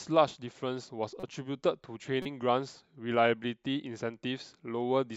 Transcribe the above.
large difference was attributed to training grants reliability incentives lower